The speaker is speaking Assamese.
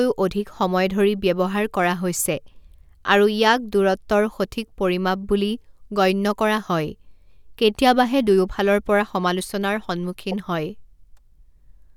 অধিক সময় ধৰি ব্যৱহাৰ কৰা হৈছে আৰু ইয়াক দূৰত্বৰ সঠিক পৰিমাপ বুলি গণ্য কৰা হয়, কেতিয়াবাহে দুয়োফালৰ পৰা সমালোচনাৰ সন্মুখীন হয়।